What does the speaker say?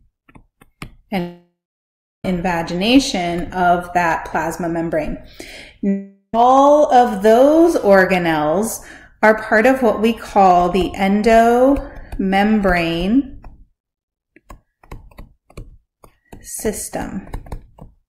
and invagination of that plasma membrane. all of those organelles are part of what we call the endomembrane system.